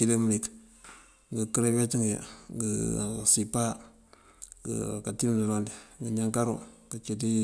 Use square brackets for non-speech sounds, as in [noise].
dí mëlik, ngënkërëbet ngí, ngësimpa, [hesitation] ngënjankaru kací